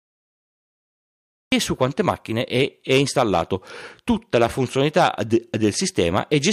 e su quante macchine è, è installato. Tutta la funzionalità de, del sistema è